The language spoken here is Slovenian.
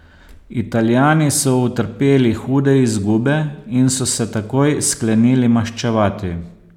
Italijani so utrpeli hude izgube in so se takoj sklenili maščevati.